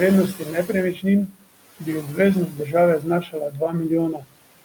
vrednosti nepremičnin, bi obveznost države znašala dva milijona.